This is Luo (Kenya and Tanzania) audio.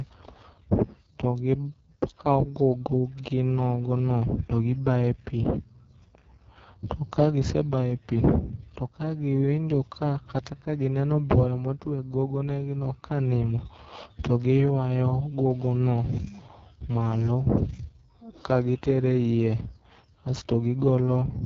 to gikawo gogo gi nogono to gibaye e pi. To kagisebayo e pi, to ka giwinjo ka kata ka gineno ball motuwe e gogo gino ka nimo, to giywayo gogo no malo, kagi tero e iye asto gigolo